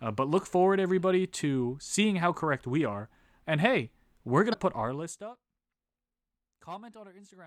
Uh, but look forward, everybody, to seeing how correct we are. And hey, we're going to put our list up. Comment on our Instagram